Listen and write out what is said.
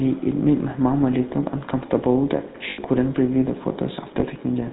IT made my mom A little uncomfortable that she couldn't preview the photos after taking them